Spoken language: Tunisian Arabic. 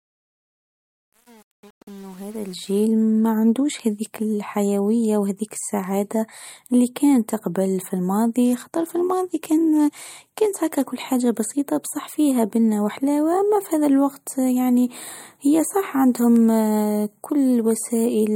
أنا برأيي نشوف أنه هذا الجيل ما عندوش هذيك الحيوية وهذيك السعادة اللي كانت قبل في الماضي، خاطر في الماضي كان سككوا لحاجة بسيطة بصح فيها بنا وحلا، ويالله في هذا الوقت يعني هي صح عندهم آآ كل الوسائل